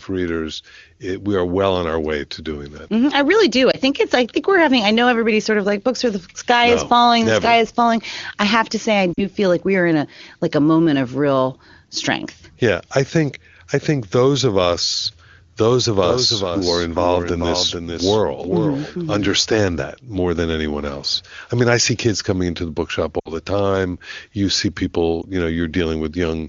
readers, it, we are well on our way to doing that. Mm-hmm. I really do. I think it's. I think we're having. I know everybody's sort of like books are the sky no, is falling. Never. The sky is falling. I have to say, I do feel like we are in a like a moment of real strength. Yeah, I think I think those of us those of us who are involved in this world mm-hmm. understand that more than anyone else. I mean, I see kids coming into the bookshop time. You see people, you know, you're dealing with young,